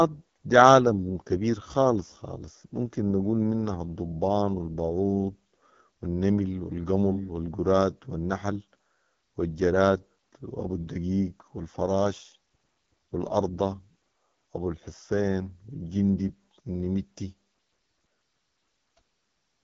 دي عالم كبير خالص خالص ممكن نقول منها الضبان والباعوض والنمل والقمل والقراد والنحل والجراد وابوالدقيق و الفراش والارضه ،ابوالحصين ،الجندب ،النمتي